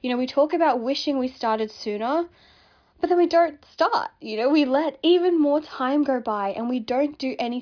You know, we talk about wishing we started sooner, but then we don't start. You know, we let even more time go by and we don't do